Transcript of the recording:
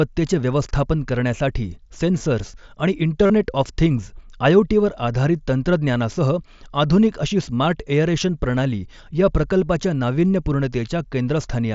गुणवत्तेचे व्यवस्थापन करण्यासाठी सेन्सर्स आणि इंटरनेट ऑफ थिंग्स आयओटी वर आधारित तंत्रज्ञानासह आधुनिक अशी स्मार्ट एअरेशन प्रणाली या प्रकल्पाच्या नावीन्यपूर्णतेच्या केंद्रस्थानी